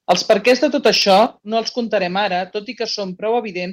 Els perquès de tot això no els contarem ara, tot i que són prou evidents